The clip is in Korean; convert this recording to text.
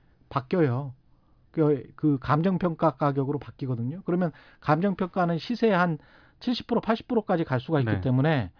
바뀌어요. 그, 그 감정평가 가격으로 바뀌거든요. 그러면 감정평가는 시세 한 70% 80%까지 갈 수가 있기 네. 때문에